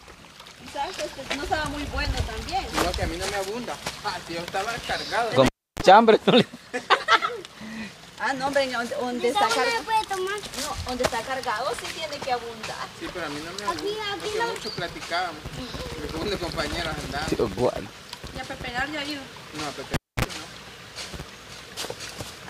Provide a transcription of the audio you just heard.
Este no estaba muy bueno también. No, que a mí no me abunda. Ah, si yo estaba cargado. Como chambre, ah, no, venga donde sacar... No, donde está cargado sí tiene que abundar. Sí, pero a mí no me abunda. Aquí, aquí no. mucho platicábamos. de compañeros andando. Yo, bueno. ¿Y a pepenar ya ido? No, a pepenar sí